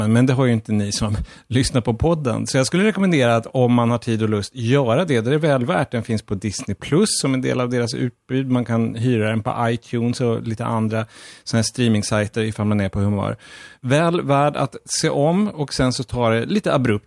men det har ju inte ni som lyssnar på podden. Så jag skulle rekommendera att om man har tid och lust, göra det. Det är väl värt. Den finns på Disney Plus som en del av deras utbud. Man kan hyra den på iTunes och lite andra sådana streaming-sajter ifall man är på humör. Väl värd att se om och sen så tar det lite abrupt